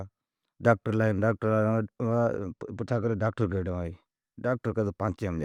سدھا اٹھو پوچھلی ڈاکٹر کٹھی کہ ڈاکٹر ھئی نا ،ڈاکٹر